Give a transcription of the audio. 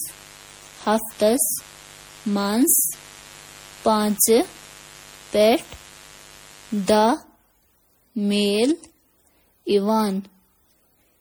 ہفتَس منٛز مُختٔلِف نمبر میل میلان